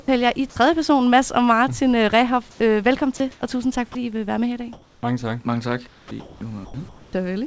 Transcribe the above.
tale jer i tredje person, Mads og Martin øh, Rehoff. Øh, velkommen til, og tusind tak, fordi I vil være med her i dag. Mange tak. Mange tak, fordi vi var med. Selvfølgelig.